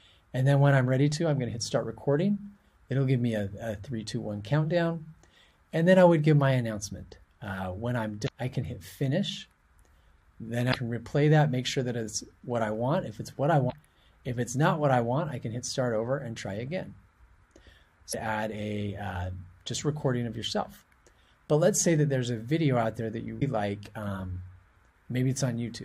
And then when I'm ready to, I'm going to hit start recording. It'll give me a, a three, two, one countdown. And then I would give my announcement. Uh, when I'm I can hit finish then I can replay that, make sure that it's what I want. If it's what I want, If it's not what I want, I can hit start over and try again. So add a uh, just recording of yourself. But let's say that there's a video out there that you like. Um, maybe it's on YouTube.